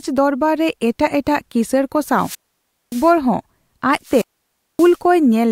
ᱨᱟᱡᱫᱚᱨᱵᱟᱨ ᱨᱮ ᱮᱴᱟᱜ ᱮᱴᱟᱜ ᱠᱤᱥᱟᱹᱬ ᱠᱚ ᱦᱚᱸ ᱟᱡ ᱠᱚᱭ ᱧᱮᱞ